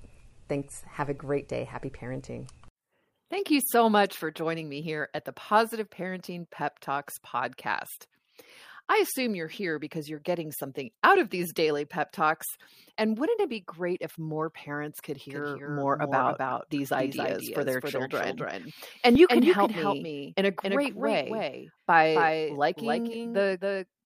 Thanks. Have a great day. Happy parenting. Thank you so much for joining me here at the Positive Parenting Pep Talks podcast. I assume you're here because you're getting something out of these daily pep talks. And wouldn't it be great if more parents could hear more about these ideas for their children? And you can help me in a great way by liking the